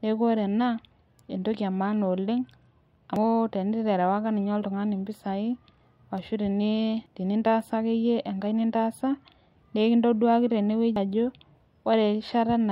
Kiaku ore ena, entoki enaana oleng amuu teniterewaka ninye oltungani impisai, tenintaasa akeyie enkai nintaasa naa enkintoduaki tene wueji ajo ore erishata